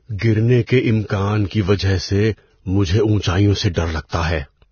گرنے کے امکان کی وجہ سے مجھے اونچائیوں سے ڈر لگتا ہے۔